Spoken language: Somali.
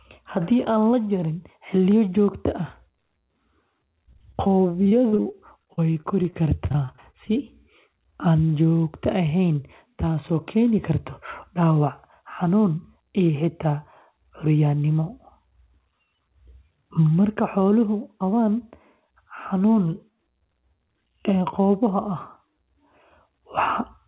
Haddii aan la jarin xilliyo joogto ah, qoobyadha way kori kartaa si aan joogto ahayn taasoo keeni karta dhaawac, xanuun, iyo xitaa curyaanimo. Marka xooluhu qabaan xanuun qoolleyda ah,